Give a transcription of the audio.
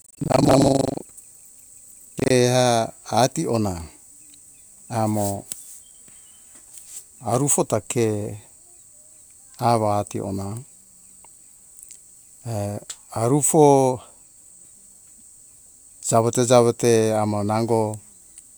namo ke eha ationa amo arufota ke awa ationa e arufo jawo te jawo te amo nago